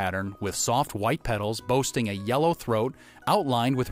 pattern with soft white petals boasting a yellow throat outlined with